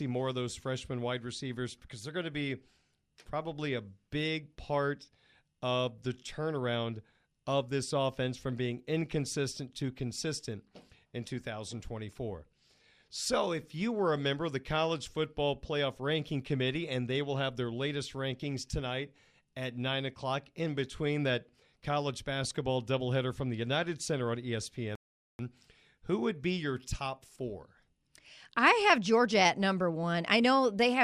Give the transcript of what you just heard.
more of those freshman wide receivers because they're going to be probably a big part of the turnaround of this offense from being inconsistent to consistent in 2024. So, if you were a member of the College Football Playoff Ranking Committee, and they will have their latest rankings tonight at 9 o'clock in between that college basketball doubleheader from the United Center on ESPN. Who would be your top four? I have Georgia at number one. I know they haven't